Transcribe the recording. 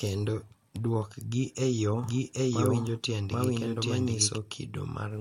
Kendo duokgi e yo ma winjo tiendgi kendo ma nyiso kido mar